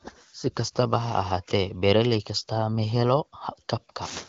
Si kastaba ha ahaatee, beeralay kastaa ma helo kabka.